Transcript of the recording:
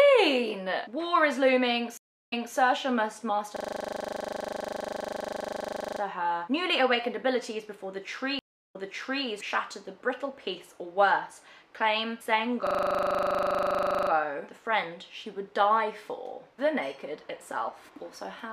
seen. War is looming. Sirscha must master her newly awakened abilities before the trees shatter the brittle piece or worse claim Saengo, the friend she would die for. The Naked itself also has